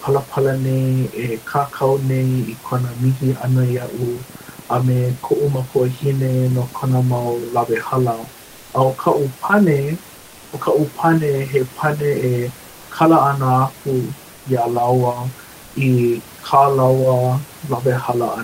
palapala nei e kākau nei i kona mihi ʻana iaʻu a me koʻu makuahine no kona mau lawehala a ʻo kaʻu pane ʻo kaʻu pane he pane e kala ana aku iā lāua i kā lāua lawehala